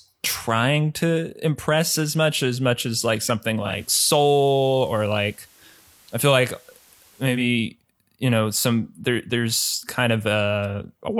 trying to impress as much as much as like something like Soul or like I feel like maybe you know some there there's kind of a, a,